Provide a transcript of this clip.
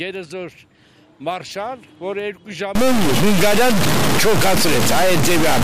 գերեզոր մարշալ, որ երկու ժամում Հունգարիան չոքացրեց, այդձևյա